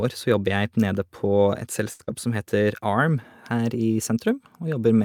år så jobber jeg p nede på et selskap som heter Arm, her i sentrum og jobber